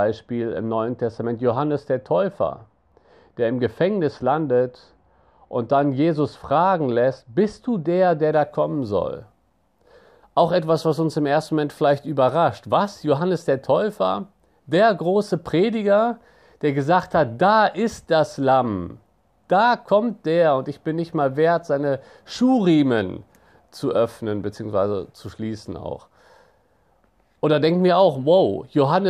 Beispiel im Neuen Testament, Johannes der Täufer, der im Gefängnis landet und dann Jesus fragen lässt, bist du der, der da kommen soll? Auch etwas, was uns im ersten Moment vielleicht überrascht. Was? Johannes der Täufer, der große Prediger, der gesagt hat, da ist das Lamm, da kommt der und ich bin nicht mal wert, seine Schuhriemen zu öffnen bzw. zu schließen auch. Oder denken wir auch, wow, Johannes